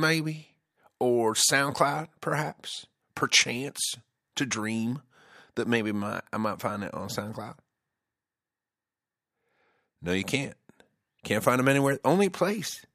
maybe? Or SoundCloud, perhaps? Perchance to dream that maybe my, I might find it on SoundCloud. No, you can't. Can't find them anywhere. Only place